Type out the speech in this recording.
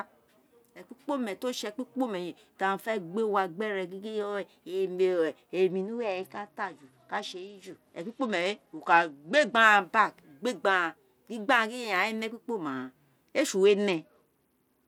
ekpi kpomẹ tio se ekpikpomẹ ti aghan fẹ gbé wa gbẹrẹ gingin emi ni uwẹ ka ta ju, sẹ yi ju, ekpikpome wé wo ka gbé gbe aghan back gin gbe aghan gin in aghan é nẹ ekipkome aghan éè si uwo éè ne,